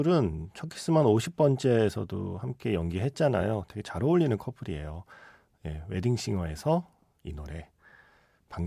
커플은 첫 키스만 50번째에서도 함께 연기했잖아요. 되게 잘 어울리는 커플이에요. 예, 웨딩싱어에서 이 노래